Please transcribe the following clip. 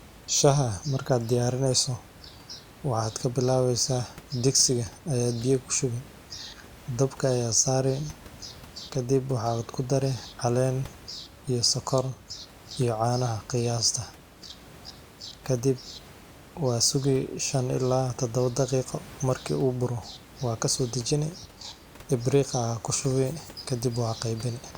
Shaxaa marka diyarineyso, waxad kabilabeysaa, digsiga aya biya kushibi dabka aya sarii, kadib waxaa kudaree caleen iyo sokor iyo canaxaa qiyastaa, kadib wasugii shan iyo tawan ila tadhawa daqiqo, marki u buroo wadh kasodhajinii, ibriq aya kushuwii kadib wadh qeybinii.